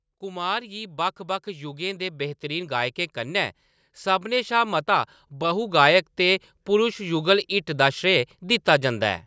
कुमार गी बक्ख-बक्ख युगें दे बेहतरीन गायकें कन्नै सभनें शा मता बहु गायक ते पुरश युगल हिट दा श्रेय दित्ता जंदा ऐ।